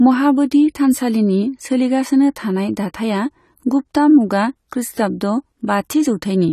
महाब'धि थानसालिनि सोलिगासिनो थानाय दाथाइया गुप्ता मुगा खृष्टाब्द बाथि जौथायनि।